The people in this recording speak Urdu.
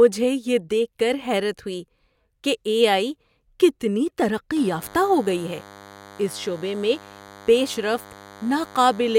مجھے یہ دیکھ کر حیرت ہوئی کہ اے آئی کتنی ترقی یافتہ ہو گئی ہے۔ اس شعبے میں پیش رفت ناقابل